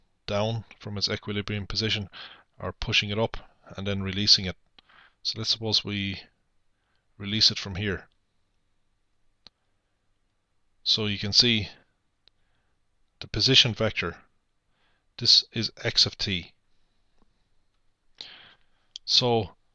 down from its equilibrium position or pushing it up and then releasing it. So let's suppose we release it from here. So you can see the position vector. This is x of t. So